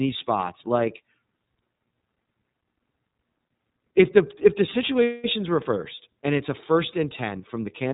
these spots like if the if the situation's reversed and it's a first and 10 from the Kansas